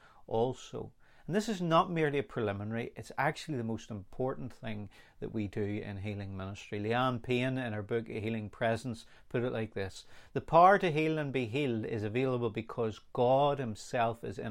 also. And this is not merely a preliminary, it's actually the most important thing that we do in healing ministry. Leanne Payne, in her book Healing Presence, put it like this The power to heal and be healed is available because God Himself is in